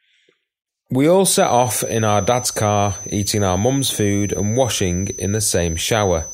We all set off in our dad's car, eating our mum's food and washing in the same shower,